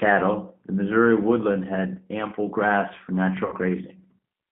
cattle; the Missouri woodland had ample grass for natural grazing.